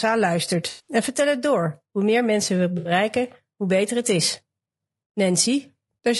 massaal luistert. En vertel het door. Hoe meer mensen we bereiken, hoe beter het is. Nancy,